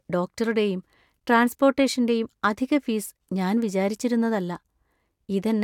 ഡോക്ടറുടെയും ട്രാൻസ്പോർട്ടേഷന്‍റെയും അധിക ഫീസ് ഞാൻ വിചാരിച്ചിരുന്നതല്ല, ഇത് എന്നെ